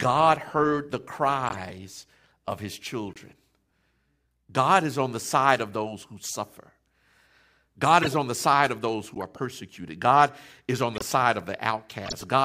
God heard the cries of his children. God is on the side of those who suffer. God is on the side of those who are persecuted. God is on the side of the outcast. God